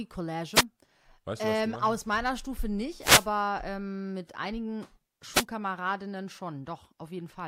Abi-Kollege. Weißt du, ähm, aus meiner Stufe nicht, aber ähm, mit einigen Schulkameradinnen schon, doch, auf jeden Fall.